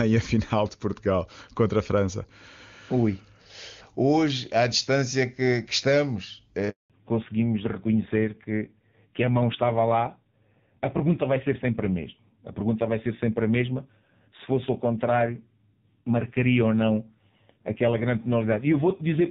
meia final de Portugal contra a França? Ui, hoje, à distância que, que estamos, eh, conseguimos reconhecer que, que a mão estava lá. A pergunta vai ser sempre a mesma. A pergunta vai ser sempre a mesma. Se fosse ao contrário, marcaria ou não aquela grande tonalidade. E eu vou-te dizer